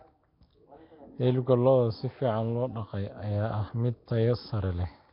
Hilibka lo'da si fiican loo dhaqay ayaa ah mid tayo sare leh.